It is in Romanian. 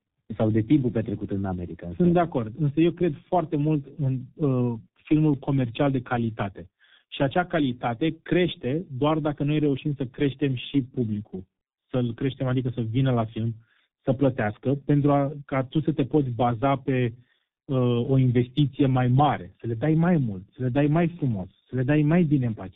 sau de timpul petrecut în America. Sunt de acord, însă eu cred foarte mult în uh, filmul comercial de calitate. Și acea calitate crește doar dacă noi reușim să creștem și publicul. Să-l creștem, adică să vină la film, să plătească, pentru a, ca tu să te poți baza pe uh, o investiție mai mare, să le dai mai mult, să le dai mai frumos, să le dai mai bine